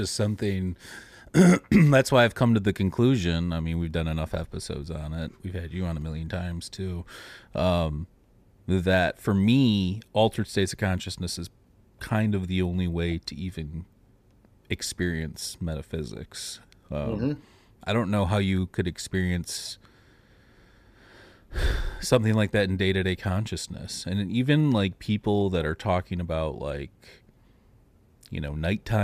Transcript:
just something that's why I've come to the conclusion. I mean, we've done enough episodes on it. We've had you on a million times too. Um, that for me, altered states of consciousness is kind of the only way to even experience metaphysics. Um, mm-hmm. I don't know how you could experience something like that in day to day consciousness. And even like people that are talking about like you know, nighttime